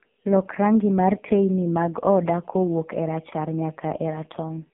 Lok rangi mar teyni mag oda kowuok erachar nyaka eratong